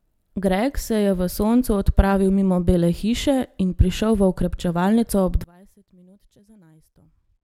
Greg se je v soncu odpravil mimo Bele hiše in prišel v okrepčevalnico ob dvajset minut čez enajsto.